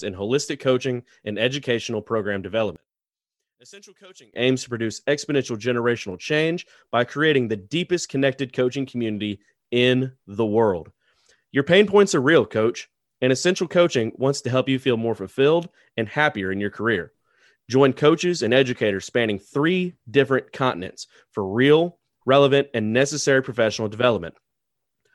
in holistic coaching and educational program development. Essential Coaching aims to produce exponential generational change by creating the deepest connected coaching community in the world. Your pain points are real, coach, and Essential Coaching wants to help you feel more fulfilled and happier in your career. Join coaches and educators spanning three different continents for real, relevant, and necessary professional development.